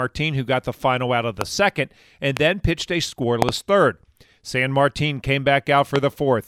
who got the final out of the second, and then pitched a scoreless third. Sanmartin came back out for the fourth.